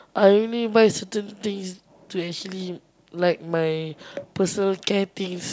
I only buy certain things to actually like my personal care things